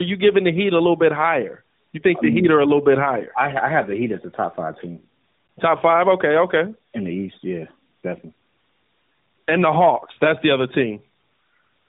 you giving the Heat a little bit higher? You think the I mean, Heat are a um, little bit higher? I, I have the Heat as the top five team. Top five? Okay, okay. In the East, yeah, definitely and the Hawks. That's the other team.